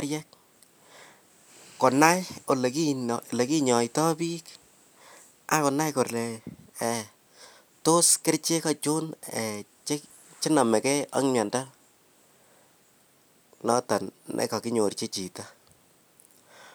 konai elekinyoitoo biik ak konai kole toos kerichek achon chenomegee ak myondo noton negakinyorchi chito,